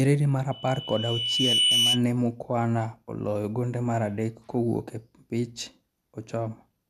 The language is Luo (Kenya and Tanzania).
nyiriri mar apar kod auchiel emane Mukhwana oloyo gonde mar adek kowuok e mpich achoma